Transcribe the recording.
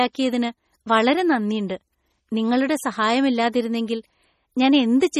വൃത്തിയാക്കിയതിനു വളരെ നന്ദിണ്ട്. നിങ്ങളുടെ സഹായമില്ലാതിരുന്നെങ്കിൽ ഞാൻ എന്തു